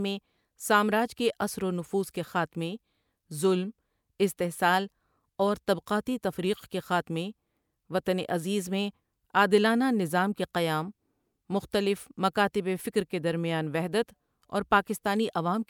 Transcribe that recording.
میں سامراج کے اثر ونفوذ کے خاتمے، ظلم، استحصال اور طبقاتی تفریق کے خاتمے، وطن عزیز میں عادلانہ نظام کے قیام، مختلف مکاتب فکر کے درمیان وحدت اور پاکستانی عوام